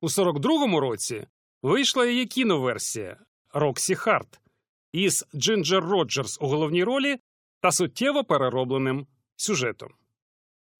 У 42-му році Вийшла її кіноверсія Роксі Харт із Джинджер Роджерс у головній ролі та суттєво переробленим сюжетом.